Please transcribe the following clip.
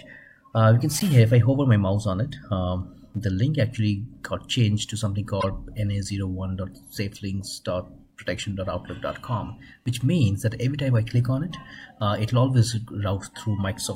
Uh, you can see here if I hover my mouse on it, um, the link actually got changed to something called na01.safelinks.com protection.outlook.com which means that every time I click on it uh, it'll always route through Microsoft